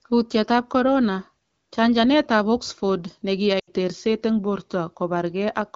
Kutyet tab Corona: Chajanet tabOxford nekiyai terset eng borto kobarge ak